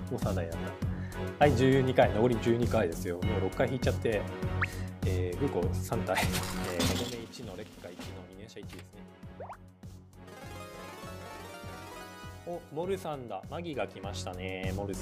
3体やったはい12回残り12回ですよもう6回引いちゃってえー、ふうこ3体えー、のぞめ1の劣化1の二年車1ですねおモルさんだマギが来ましたねモル